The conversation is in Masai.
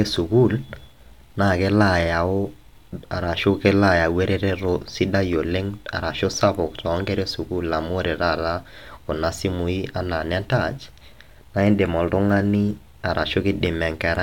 esukuul, naa kelo, ayau arashu kelo ayau eretoto sidai oleng, arashu sapuk too nkera esukuul amu ore taata kuna simui anaa ine ntaach naa idim oltungani, kidim enkerai